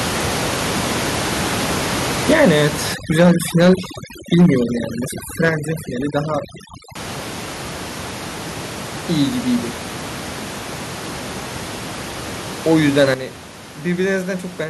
Yani evet. Güzel bir final. Bilmiyorum yani. Mesela Friends'in finali daha iyi gibiydi. O yüzden hani birbirinizden çok